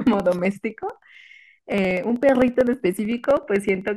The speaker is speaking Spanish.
como doméstico. eh, un perrito en específico, pues siento